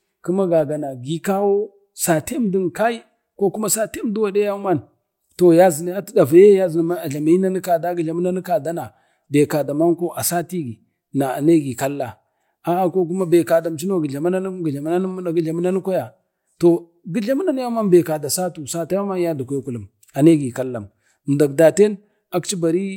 kima gagana gikawo satemdin kai kokuma satemdin ben gadi yauman toh yazinemdun ma a ajlami nanu kada ajlami nanu kada be kada yauman asategi na anegi kalla a'a ko kuma gijlamu nawun mena gijlamu nanu kwaya to kada a satusa yauman yadugwai kallam ana yi gi kallam umdak daten akci bari